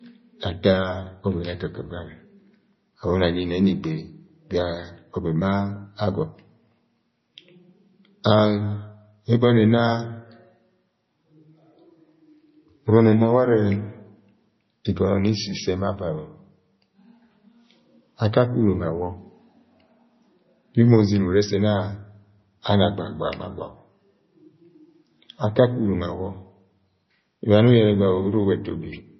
Ata ọven ekɨ kɨp ganwẹ abọni anyi nẹ ni igbei ga ọven ma ọgọnọ-a-egọnọ ẹna ẹbọni eno ware igọnọ ni si se ma babọri aka kẹ uromo amọ yẹ umu zimi urẹ sẹ nọ ana gbala, gbala ma gwa awo̱ akakẹ urom awọ abaní uyẹnẹ yẹ ara awa efu bi